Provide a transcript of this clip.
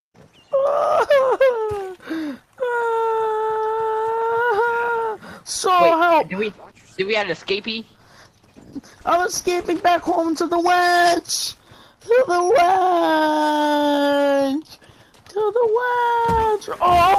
help! Did we, did we have an escapee? I am escaping back home to the wench! To the wench! To the wench! Oh!